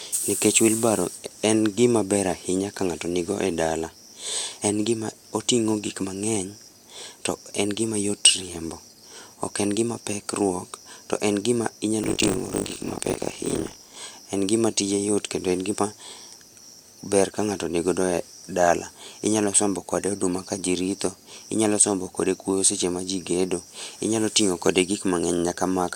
Nikech wilbaro en gima ber ahinya ka ng'ato nigo e dala. En gima oting'o gik mang'eny, to en gima yot riembo. Ok en gima pek ruok, to en gima inyalo ting'o godo gik mapek ahinya. En gima tije yot kendo en gima ber ka ng'ato nigodo e dala. Inyalo sombo kode oduma ka jii ritho, inyalo sombo kode kuoyo seche ma jii gedo, inyalo ting'o kode gik mang'eny nyaka makaa